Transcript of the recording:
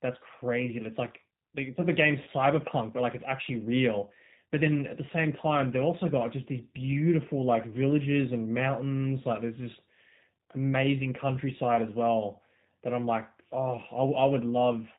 that's crazy. It's like like, it's like the game Cyberpunk, but like it's actually real. But then at the same time, they've also got just these beautiful like villages and mountains. Like there's just amazing countryside as well that I'm like, oh, I, I would love